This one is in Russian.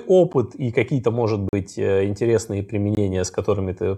опыт, и какие-то, может быть, э, интересные применения, с которыми ты